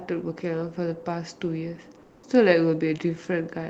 started working around for the past two years so like will be a different kind